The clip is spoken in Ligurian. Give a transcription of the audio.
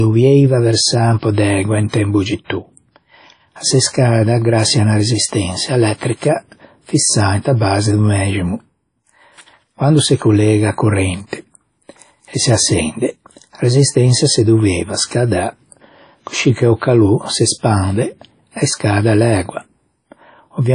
dovieiva versâ un pö d'ægua inte un boggitô. A se scada graçie à unna resistensa elettrica fissâ inta base do mæximo. Quando se collega corrente e se açende, a resistensa a se deuvieiva scädâ coscì che o calô se spande e scada l'ægua.